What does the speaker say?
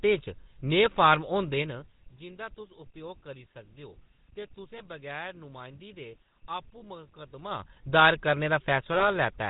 च नेह् फार्म होंदे न जिंʼदा तुस उपयोग करी सकदे ओ जे तुसें बगैर नमायंदगी दे आपूं मकद्दमा दायर करने दा फैसला लैता